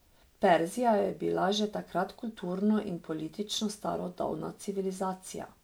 Perzija je bila že takrat kulturno in politično starodavna civilizacija.